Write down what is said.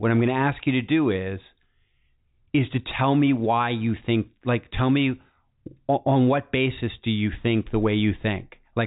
what I'm gonna ask you to do is, is to tell me why you think. Like, tell me on what basis do you think the way you think like,